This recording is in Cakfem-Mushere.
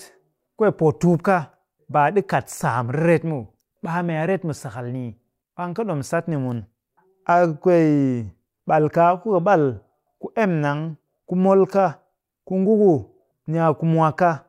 kwee pootukup ka baa ɗi kat saam riret muw, ɓe a mee a ret mu sakal ni ii? An kɨ ɗom sat ni mun, a kwee ɓal kaa ku ka ɓal ku emnang, ku mol ka, ku nguku ni a ku mwaa ka,